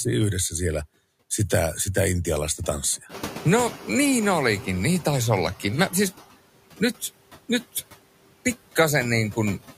yhdessä siellä sitä, sitä intialaista tanssia. No niin olikin, niin taisi ollakin. Mä, siis nyt, nyt pikkasen niin kuin